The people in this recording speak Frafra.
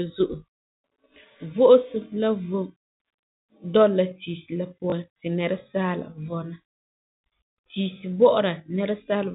zo'e, vo'osum la vom doli la tiisi la puan ti nɛresaala vɔna, tiisi bɔ'ɔra nɛresaala